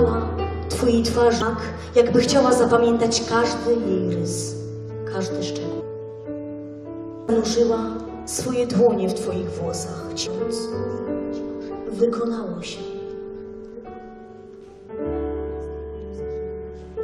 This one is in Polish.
twojej twarzy tak, jakby chciała zapamiętać każdy jej rys, każdy szczegół. Zanurzyła swoje dłonie w twoich włosach, cicho szepcząc wykonało się.